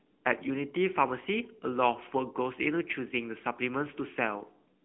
at Unity Pharmacy a lot of work goes into choosing the supplements to sell